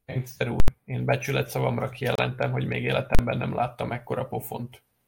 Gengszter úr, én becsületszavamra kijelentem, hogy még életemben nem láttam ekkora pofont.